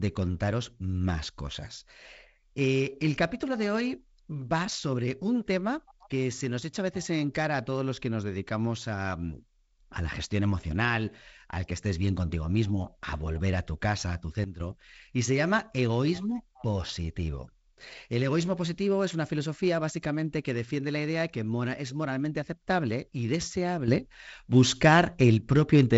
de contaros más cosas. Eh, el capítulo de hoy va sobre un tema que se nos echa a veces en cara a todos los que nos dedicamos a mm, la gestión emocional, al que estés bien contigo mismo, a volver a tu casa, a tu centro, y se llama egoísmo positivo. El egoísmo positivo es una filosofía básicamente que defiende la idea de que es moralmente aceptable y deseable buscar el propio